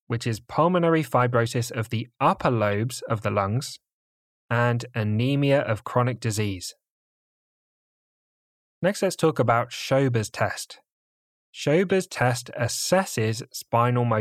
which is pulmonary fibrosis of the upper lobes of the lungs, and anemia of chronic disease. Next, let's talk about Schober's test, Schober's test assesses spinal